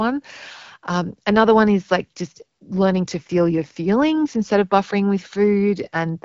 one. Um, another one is like just learning to feel your feelings instead of buffering with food, and